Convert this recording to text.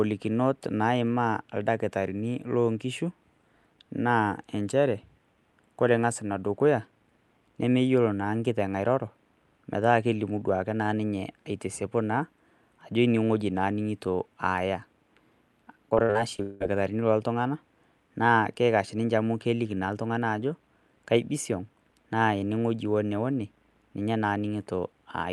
igolikinot naimaa ildakitarini loo inkishu naa nchere ore angas enedukuya, nemeyiolo naa nkiteng airoro, meeta kelimu, ajo eneweji naa naya ore naa oshi ildakitarini loo iltunganak, keliki naa ajo eneweji naa aningito